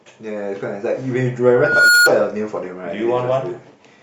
yeah you just write your name for them right then they'll just do it